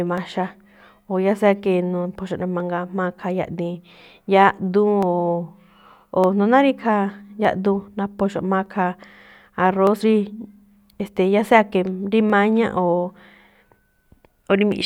maxa. O ya sea que, nuphuxo̱ꞌ ne̱ mangaa jma̱á khaa yaꞌdiin, yaꞌduun ooo, oo jndo náá rí ikhaa yaꞌduun naphoxo̱ꞌ jma̱á khaa arroz rí, e̱ste̱e̱, ya sea que rí maña̱ꞌ o rí miꞌxá.